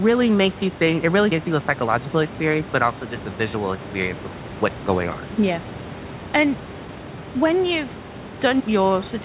really makes you think, it really gives you a psychological experience, but also just a visual experience of what's going on. Yeah. And when you've done your sort